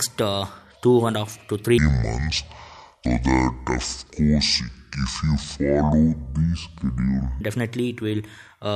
uh, two and a half to three months so that of course if you follow the schedule definitely it will uh,